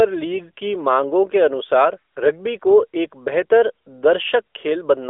league की माँगों के अनुसार रग्बी को एक बेहतर 'दर्शक' खेल बनना